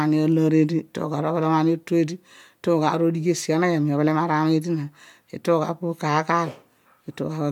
aloor eedi obhelom otu eedi otuupa odighi esi oneghemi obholom arani eedi na ituugha apu kar kar ituugha